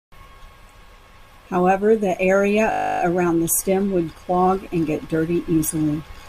However, the area around the stem would clog and get dirty easily.